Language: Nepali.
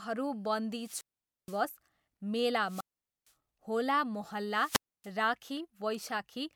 बन्दी मेला होला मोहल्ला, राखी, वैशाखी,